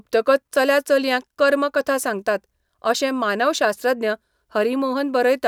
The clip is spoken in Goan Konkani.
सोंपतकच चल्या चलयांक कर्म कथा सांगतात अशें मानवशास्त्रज्ञ हरी मोहन बरयता.